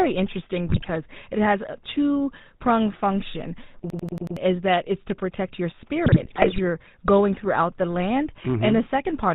interesting because it has a two prong function. is that it's to protect your spirit as you're going throughout the land. Mm-hmm. And the second part